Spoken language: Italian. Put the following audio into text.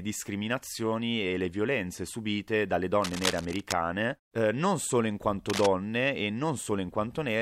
discriminazioni e le violenze subite dalle donne nere americane, eh, non solo in quanto donne e non solo in quanto nere,